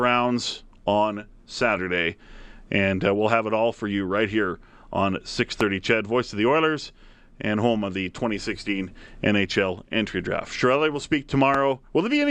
rounds on Saturday, and uh, we'll have it all for you right here on 6:30. CHED, voice of the Oilers and home of the 2016 NHL entry draft. Chiarelli will speak tomorrow. Will there be any